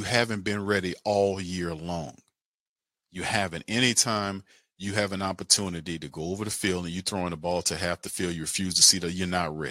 haven't been ready all year long. You haven't. Anytime you have an opportunity to go over the field and you throwing the ball to half the field, you refuse to see that you're not